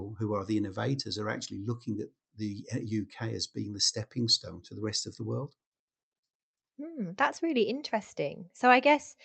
who are the innovators are actually looking at the UK uh, as being the stepping stone to the rest of the world. Mm, that's really interesting. So I guess